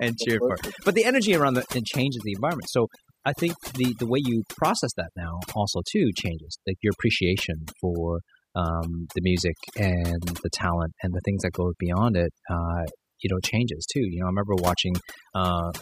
and cheered for But the energy around the and changes the environment. So I think the the way you process that now also too changes, like your appreciation for um, the music and the talent and the things that go beyond it. Uh, you know changes too. You know, I remember watching uh